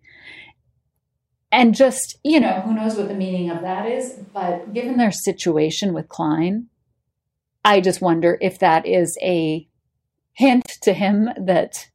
and just, you know, who knows what the meaning of that is. But given their situation with Klein, I just wonder if that is a hint to him that,